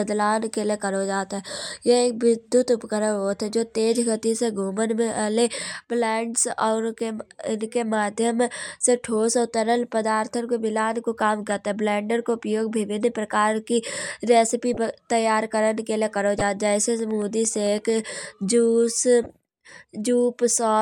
बद्लान के लये करो जात है। यह एक विद्युत उपकरण होत है। जो तेज गति से घूमन में आये प्लांट्स और इनके माध्यम से ठोस और तरल पदार्थन को मिलान को काम करात है। ब्लेंडर को उपयोग विभिन्न प्रकार की रेसिपी तैयार करण के लये करो जात है। जैसे smoothie shake juice soup sauce